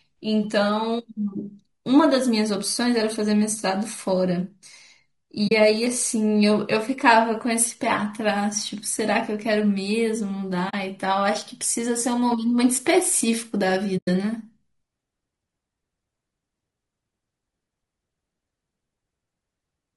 Então, uma das minhas opções era fazer mestrado fora. E aí, assim, eu, eu ficava com esse pé atrás, tipo, será que eu quero mesmo mudar e tal? Acho que precisa ser um momento muito específico da vida, né?